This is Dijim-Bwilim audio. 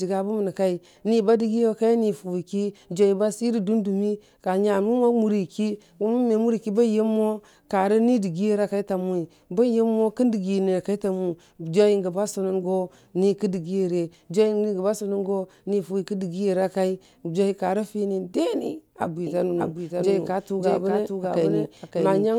jəga bəmən kai ni ba dəgiye wa kayʊ ni fʊwi ki jwai ba si dʊndʊmong, ka nyu mʊwa mʊri ki ko mə me mʊri ki bən yəm mo karə ni dəgəyera kai ta mʊwi bən yəm mo kən dəyiyenə na kai tamʊ jwai gəba sʊnʊngo ni kə dəgiyere, jwai gəba sʊnʊngo ni fʊwi kʊ dəgiyere, jwai karə fini deni a bwita nənu, jwaka tʊga bəne a kai ni ma nyanga